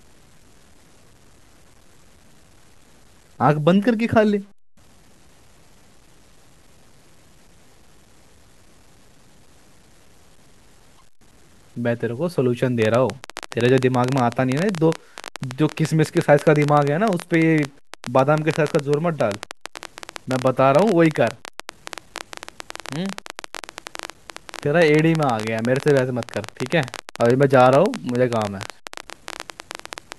आंख बंद करके खा ले मैं तेरे को सोल्यूशन दे रहा हूँ तेरे जो दिमाग में आता नहीं है ना दो जो किशमिश के साइज का दिमाग है ना उस पे ये बादाम के साइज का जोर मत डाल मैं बता रहा हूँ वही कर हम्म तेरा एड़ी में आ गया मेरे से वैसे मत कर ठीक है अभी मैं जा रहा हूँ मुझे काम है